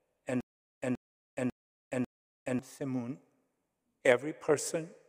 and se every person